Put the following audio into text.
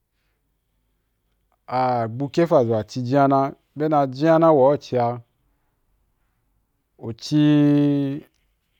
a agbu kefas wa ci jinya na be dun jinya na wa u ciya, u cì